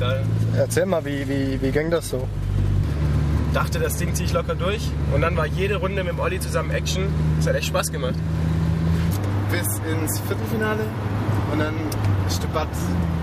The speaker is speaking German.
geil. Erzähl mal, wie, wie, wie ging das so? Dachte, das Ding ziehe ich locker durch. Und dann war jede Runde mit dem Olli zusammen Action. Das hat echt Spaß gemacht bis ins Viertelfinale und dann ist der Bad